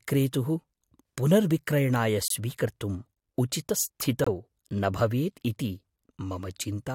पुनर्विक्रयणाय स्वीकर्तुम् उचितस्थितौ न भवेत् इति मम चिन्ता